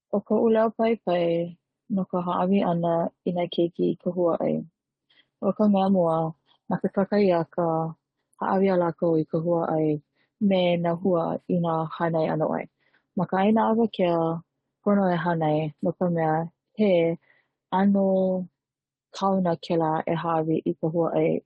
ʻO koʻu leo paipai, n oka haʻawi ana i na keiki i ka huaʻai o ka mea mua ma ke kakahiaka e haʻawi ia lākou i ka huaʻai me na hua i n hanai ana ʻoe, ma ka ʻaina ʻawakea, pono e hānai no ka mea he ʻano kauna kela e haʻawi i ka huaʻai